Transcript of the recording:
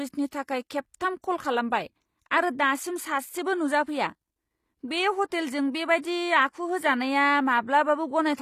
सार्भिसनि थाखाय खेबथाम कल खालामबाय, आरो दासिम सासेबो नुजाफैया। बे ह'टेलजों बेबायदि आखु होजानाया माब्लाबाबो गनायथाव